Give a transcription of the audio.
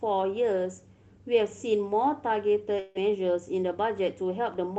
four years we've seen more targeted measures in the Budget to help the